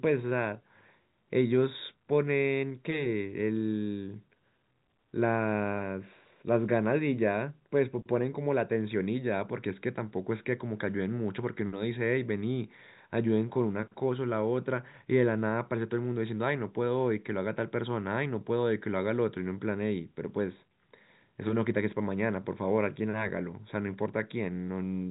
pues, o sea, ellos ponen que el las, las ganas y ya, pues po- ponen como la atención y ya, porque es que tampoco es que como que ayuden mucho, porque uno dice, hey, vení, ayuden con una cosa o la otra, y de la nada aparece todo el mundo diciendo, ay, no puedo hoy, que lo haga tal persona, ay, no puedo hoy, que lo haga el otro, y no en plan, hey, pero pues, eso no quita que es para mañana, por favor, alguien hágalo, o sea, no importa quién, no-